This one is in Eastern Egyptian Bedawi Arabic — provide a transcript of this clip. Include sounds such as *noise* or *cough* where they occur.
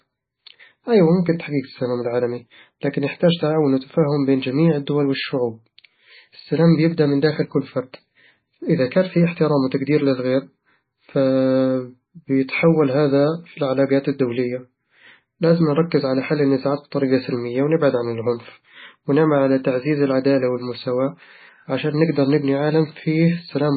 ايوه، ممكن تحقيق السلام العالمي، لكن يحتاج تعاون وتفاهم بين جميع الدول والشعوب السلام يبدأ من داخل كل فرد، إذا كان في احترام وتقدير للغير، *hesitation* فبيتحول هذا في العلاقات الدولية لازم نركز على حل النزاعات بطرق سلمية، ونبعد عن العنف، ونعمل على تعزيز العدالة والمساواة، عشان نقدر نبني عالم فيه السلام